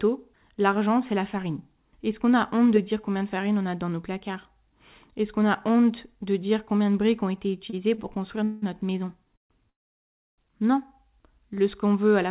gâteau, l'argent, c'est la farine. Est-ce qu'on a honte de dire combien de farine on a dans nos placards est-ce qu'on a honte de dire combien de briques ont été utilisées pour construire notre maison Non ce qu'on veut à la